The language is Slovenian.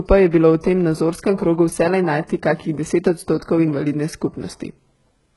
skupaj je bilo v tem nazorskem krogu vselej najti kakih deset odstotkov invalidne skupnosti.